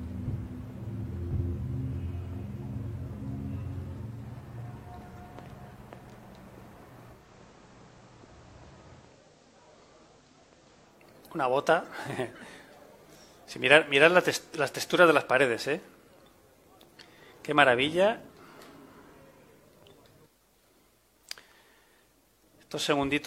una bota. Si mirad, las texturas de las paredes, ¿eh? Qué maravilla. Estos segunditos